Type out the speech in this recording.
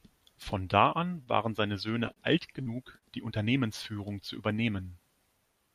Von da an waren seine Söhne alt genug die Unternehmensführung zu übernehmen.